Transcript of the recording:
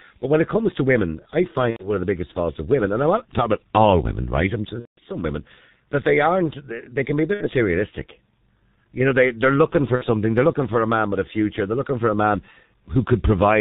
But when it comes to women, I find of the biggest faults of women, and I'm not talking about all women, right? I'm just, just some women, that they aren't, they can be a bit materialistic. You know, they, they're looking for something. They're looking for a man with a future. They're looking for a man who could provide